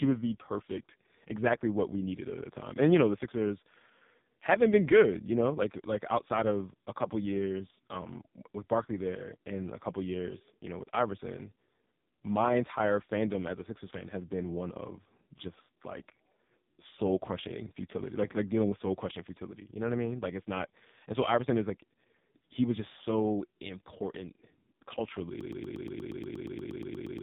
he was the perfect, exactly what we needed at the time. And you know, the Sixers haven't been good, you know, like like outside of a couple years um, with Barkley there and a couple years, you know, with Iverson, my entire fandom as a Sixers fan has been one of just like soul crushing futility, like like dealing with soul crushing futility. You know what I mean? Like it's not, and so Iverson is like he was just so important culturally,